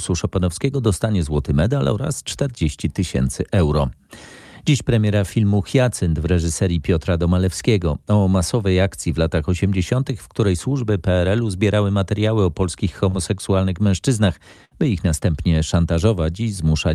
szopanowskiego dostanie złoty medal oraz 40 tysięcy euro. Dziś premiera filmu Hyacynt w reżyserii Piotra Domalewskiego o masowej akcji w latach 80., w której służby PRL-u zbierały materiały o polskich homoseksualnych mężczyznach by ich następnie szantażować i zmuszać